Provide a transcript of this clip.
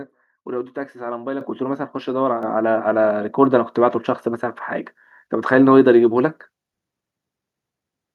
ولو اديت اكسس على موبايلك قلت له مثلا خش دور على على على ريكورد انا كنت بعته لشخص مثلا في حاجه انت متخيل ان هو يقدر يجيبه لك